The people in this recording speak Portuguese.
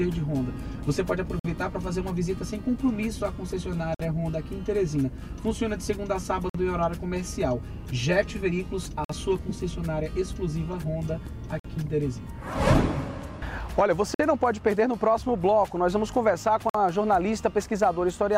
de Honda. Você pode aproveitar para fazer uma visita sem compromisso à concessionária Honda aqui em Teresina. Funciona de segunda a sábado em horário comercial. Jet Veículos, a sua concessionária exclusiva Honda aqui em Teresina. Olha, você não pode perder no próximo bloco. Nós vamos conversar com a jornalista, pesquisadora e historiadora